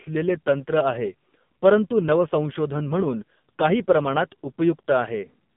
असलेले तंत्र आहे, परंतु नवसंशोधन म्हणून काही प्रमाणात उपयुक्त आहे.